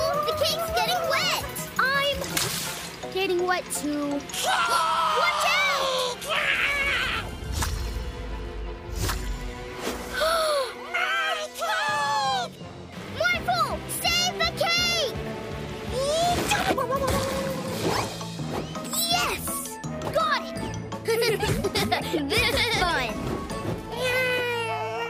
to... Watch out! My cake! Morphle, save the cake! Yes! Got it! this is fun!